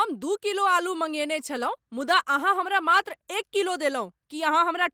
हम दू किलो आलू मँगेने छलहुँ मुदा अहाँ हमरा मात्र एक किलो देलहुँ! की अहाँ हमरा